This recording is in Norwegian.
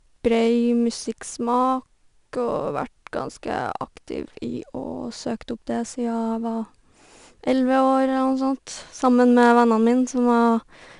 brei musikksmak og vært ganske aktiv i å søkt opp det sia jeg var elleve år eller noe sånt, sammen med vennene mine, som var